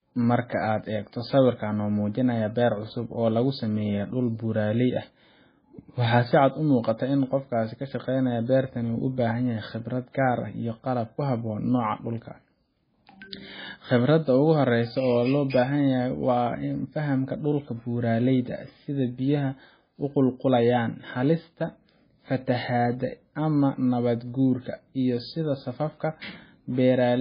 Marka aad eegto sawirkan oo muujinaya beer cusub oo lagu sameeyay dhul buuraley ah, waxaa si cad u muuqata in qofka ka shaqaynaya beertan u baahan yahay khibrad gaar ah iyo qalab ku habboon noocan dhulka ah. Khibradda ugu horreysa ee loo baahanyahay waa fahamka dhulka buuraleyda ah – sida biyaha u qulqulayaan, halista fatahaadda ama nabaad-guurka, iyo sida safafka beerta